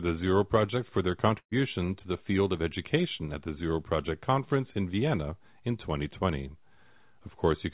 the Zero Project for their contribution to the field of education at the Zero Project Conference in Vienna in 2020. Of course, you